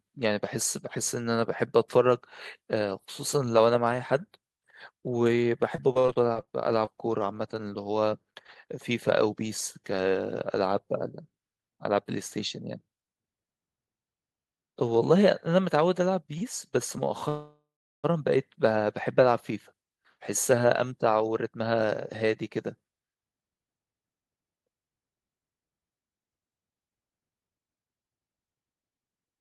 يعني بحس بحس ان انا بحب اتفرج آه، خصوصا لو انا معايا حد وبحب برضه العب العب كوره عامه اللي هو فيفا او بيس كالعاب العاب بلاي ستيشن يعني والله انا متعود العب بيس بس مؤخرا بقيت ب- بحب العب فيفا بحسها امتع ورتمها هادي كده